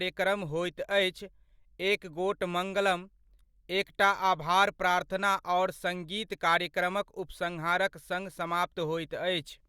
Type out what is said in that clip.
कार्यक्रम होइत अछि, एक गोट मङ्गलम, एकटा आभार प्रार्थना आओर सङ्गीत कार्यक्रमक उपसंहारक सङ्ग समाप्त होइत अछि।